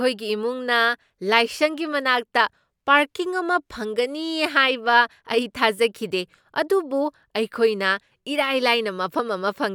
ꯑꯩꯈꯣꯏꯒꯤ ꯏꯃꯨꯡꯅ ꯂꯥꯏꯁꯪꯒꯤ ꯃꯅꯥꯛꯇ ꯄꯥꯔꯀꯤꯡ ꯑꯃ ꯐꯪꯒꯅꯤ ꯍꯥꯏꯕ ꯑꯩ ꯊꯥꯖꯈꯤꯗꯦ, ꯑꯗꯨꯕꯨ ꯑꯩꯈꯣꯏꯅ ꯏꯔꯥꯏ ꯂꯥꯏꯅ ꯃꯐꯝ ꯑꯃ